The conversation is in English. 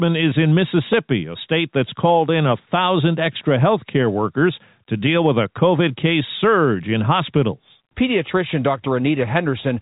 is in Mississippi, a state that's called in a thousand extra health care workers to deal with a COVID case surge in hospitals. Pediatrician Dr. Anita Henderson